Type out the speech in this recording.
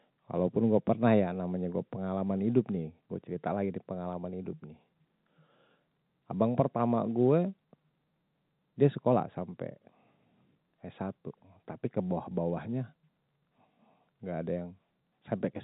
walaupun gue pernah ya namanya gue pengalaman hidup nih gue cerita lagi nih pengalaman hidup nih abang pertama gue dia sekolah sampai s1 tapi ke bawah bawahnya gak ada yang sampai ke